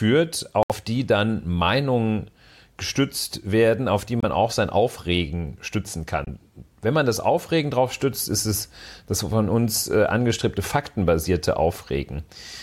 führt, auf die dann Meinungen gestützt werden, auf die man auch sein Aufregen stützen kann. Wenn man das Aufregen drauf stützt, ist es das von uns äh, angestrebte faktenbasierte Aufregen.